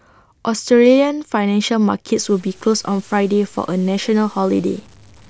Australian financial markets will be closed on Friday for A national holiday